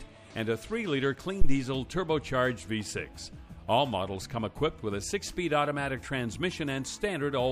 and a 3 liter clean diesel turbocharged V6. All models come equipped with a six-speed automatic transmission and standard